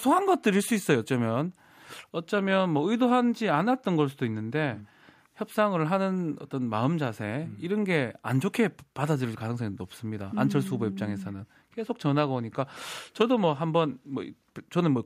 사소한 것들일 수 있어요 어쩌면 어쩌면 뭐 의도하지 않았던 걸 수도 있는데 음. 협상을 하는 어떤 마음 자세 음. 이런 게 안 좋게 받아들일 가능성이 높습니다. 음. 안철수 후보 입장에서는 계속 전화가 오니까 저도 뭐 한번 뭐 저는 뭐